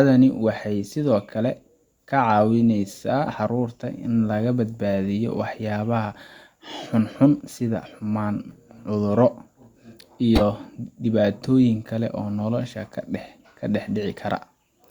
Ducadani waxay sidoo kale ka caawisaa in carruurta laga badbaadiyo waxyaabaha xunxun sida xumaan, cudurro, iyo dhibaatooyin kale oo nolosha ka dhex dhici kara.